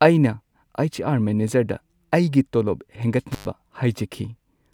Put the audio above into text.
ꯑꯩꯅ ꯑꯩꯆ.ꯑꯥꯔ. ꯃꯦꯅꯦꯖꯔꯗ ꯑꯩꯒꯤ ꯇꯣꯂꯣꯞ ꯍꯦꯟꯒꯠꯅꯕ ꯍꯥꯏꯖꯈꯤ